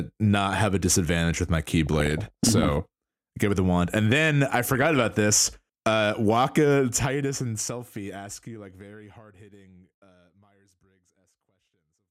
not have a disadvantage with my keyblade. Mm-hmm. So give it the wand, and then I forgot about this. Uh, Wakka, Tidus, and Selphie ask you like very hard hitting uh, Myers Briggs esque questions of